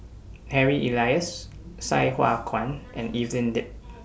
Harry Elias Sai Hua Kuan and Evelyn Lip